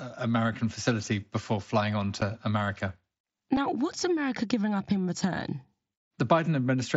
American facility before flying on to America. Now, what's America giving up in return? The Biden administration